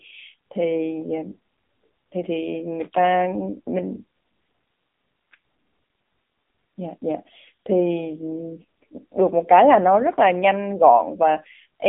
thì thì thì người ta mình Dạ dạ thì được một cái là nó rất là nhanh gọn và